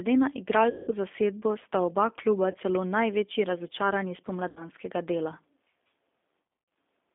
Glede na igralsko zasedbo sta oba kluba celo največji razočaranji spomladanskega dela.